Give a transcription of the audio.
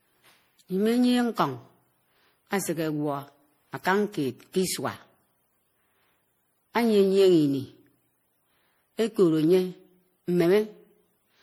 Ínmiyie ñko ásekegwo ákan kèd kè ísua àyie ýiene íni, éko̱d ánye, m̄meme.